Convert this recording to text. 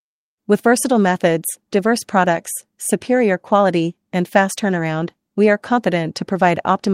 With versatile methods, diverse products, superior quality, and fast turnaround, we are confident to provide optimum